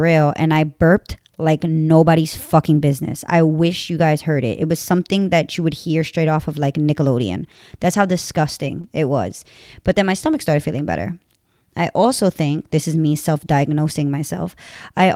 ale and I burped like nobody's fucking business. I wish you guys heard it. It was something that you would hear straight off of like Nickelodeon. That's how disgusting it was. But then my stomach started feeling better. I also think this is me self diagnosing myself. I